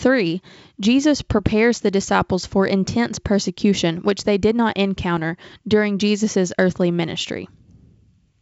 Three, Jesus prepares the disciples for intense persecution, which they did not encounter during Jesus' earthly ministry.